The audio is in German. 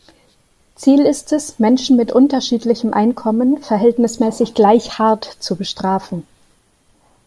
Ziel ist es, Menschen mit unterschiedlichem Einkommen verhältnismäßig gleich hart zu bestrafen.